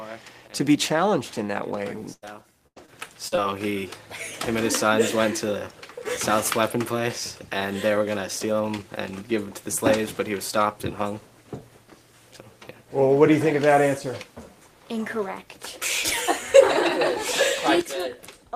to be challenged in that way. So he, him and his sons went to South's weapon place, and they were gonna steal him and give him to the slaves, but he was stopped and hung. So, yeah. Well, what do you think of that answer? Incorrect. he took over